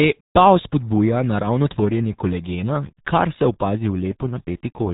pa vzpodbuja naravno tvorjenje kolagena, kar se opazi v lepo napeti